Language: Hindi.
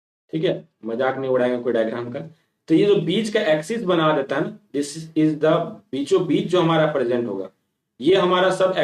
ठीक है मजाक नहीं उड़ाएंगे कोई डायग्राम का तो ये जो बीच का एक्सिस बना देता है ना दिस इज द बीचो बीच जो हमारा प्रेजेंट होगा ये हमारा सब